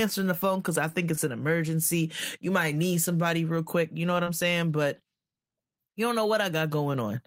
answering the phone because I think it's an emergency. You might need somebody real quick. You know what I'm saying? But you don't know what I got going on.